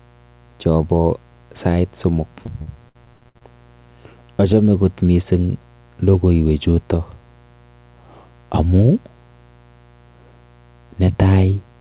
chobo sait somok achome kot mising' lokoiwechu amu netai